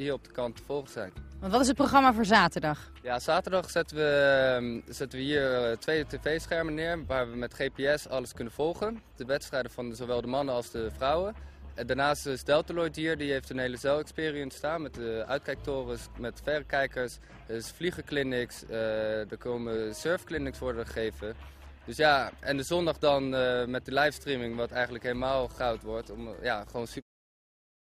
hier op de kant te volgen zijn. wat is het programma voor zaterdag? Ja, zaterdag zetten we, ehm, zetten we hier eh, twee tv-schermen neer waar we met GPS alles kunnen volgen. De wedstrijden van zowel de mannen als de vrouwen. En daarnaast is Deltaloid hier, die heeft een hele zeil-experience staan met de uitkijktorens, met verrekijkers, is vliegenclinics, uh, eh, er komen surfclinics worden gegeven. Dus ja, en de zondag dan eh, met de livestreaming, wat eigenlijk helemaal goud wordt. Om, ja, gewoon super mooi om te volgen.